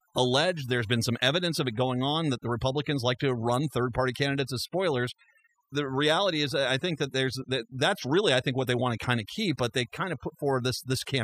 alleged. There's been some evidence of it going on that the Republicans like to run third party candidates as spoilers the reality is, I think that there's that, that's really I think what they want to kind of keep, but they kind of put forward this this can't